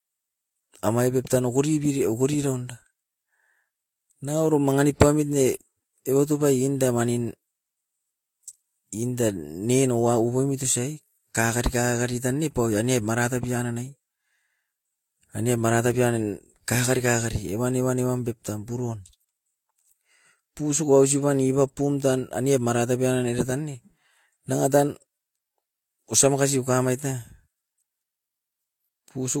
Amai pep tan okori bire okori raunda. Nanga oiro manginip pamit ne eva top ai inda manin indan nen noua ubaimit usai kakari kakari tan ne paui aneip maratai pian nanai, ania marata pianin kakari kakari evan, evan, evan pep tam purun. Pusuk ausipan nibap pum tan aniap marata piano nira tan ne, nanga tan ausa makasi ukamait ta, pusukosi